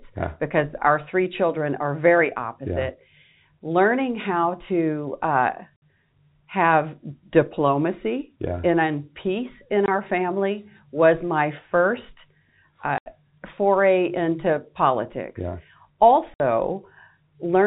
yeah. because our three children are very opposite. Yeah. Learning how to uh, have diplomacy yeah. and, and peace in our family was my first uh, foray into politics. Also, learning